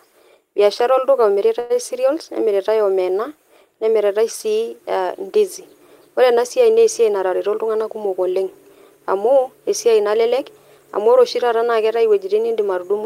Biashara olduka omiritae cereals, nemiritae, omena, nemiritae sii ndizi. Ore ena siai naa esiai natareto iltunganak kumok oleng amu esiai nalelek , amu ore oshi taata naa keetae iwuejitin nindim atudumunyie